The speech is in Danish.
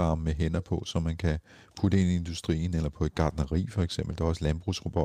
med hænder på, som man kan putte ind i industrien, eller på et gardneri for eksempel. Der er også landbrugsrobotter,